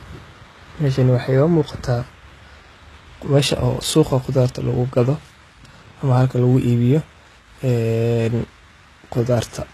Marka hore qofka u baraya waa inuu fahmaa in tani tahay ganacsi yar oo khudaar iyo miro lagu iibiyo. Waa ganacsi fudud oo dad badan ay ku bilaabaan si ay u helaan dakhli joogto ah. Waxaa muhiim ah in qofka la barayo uu ogyahay sababta ay muhiim u tahay in laga bilaabo meherad fudud sida tan, sida laga yaabo inay keento koboc dhaqaale iyo madax-bannaani shaqo.